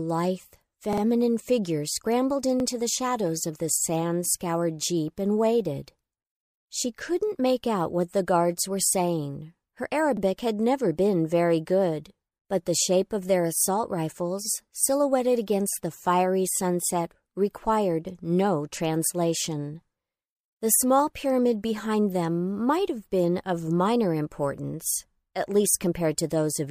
lithe Feminine figures scrambled into the shadows of the sand scoured jeep and waited. She couldn't make out what the guards were saying. Her Arabic had never been very good, but the shape of their assault rifles, silhouetted against the fiery sunset, required no translation. The small pyramid behind them might have been of minor importance, at least compared to those of